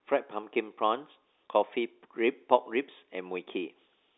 Fried Pumpkin Prawns coffee rib Pork Ribs and Mui Kee